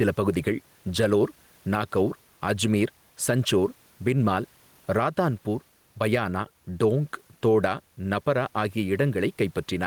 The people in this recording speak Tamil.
சில பகுதிகள், ஜலோர், நாகௌர், அஜ்மீர், சஞ்சோர், பின்மால், ராதான்பூர், பயானா, டோங்க், தோடா, நபரா ஆகிய இடங்களைக் கைப்பற்றினார்.